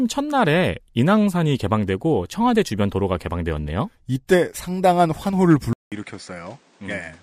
첫날에 인왕산이 개방되고 청와대 주변 도로가 개방되었네요. 이때 상당한 환호를 불러 일으켰어요. 음. 예.